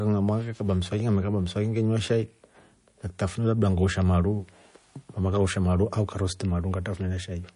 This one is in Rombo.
kang'ama ngakaba mswaki, ngamekaba mwaski ngenywa kashai na kitafunio labada ngaosha maru ntameosha maru nkarosti maru ngatafunia na shai.